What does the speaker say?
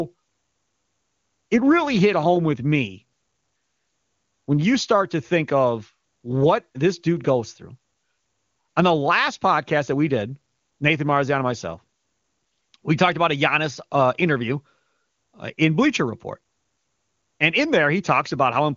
it really hit home with me when you start to think of what this dude goes through. On the last podcast that we did, Nathan Marziano and myself, we talked about a Giannis uh, interview uh, in Bleacher Report. And in there, he talks about how